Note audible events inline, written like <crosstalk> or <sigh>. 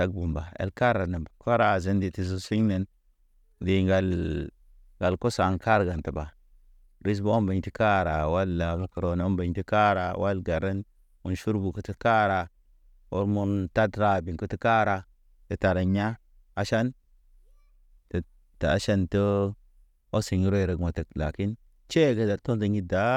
tag bumba elka kara nama kura azinde te se sigmen, di ŋgal, ŋgal kos aŋ karga te ɓa. Rizbo̰ mbehinti kara wal la <hesitation> rɔ nam mbehinti ka. E kara wal garen. Me ʃurubu ke te kara, ɔr mɔn tatra bin kət kara. E tarə ya̰ aʃan, <hesitation> te aʃan to. Osiŋ ge rɔy reg motek lakin, tʃege da to̰ i